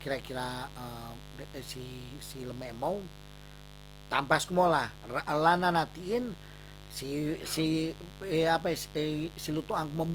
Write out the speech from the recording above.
kira- kira si si leme mou tampa su mola, lana natiin si si si lutu ang mom